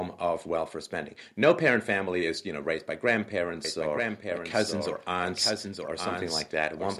of welfare spending. No parent family is, you know, raised by grandparents or uh, cousins or aunts or something like that. One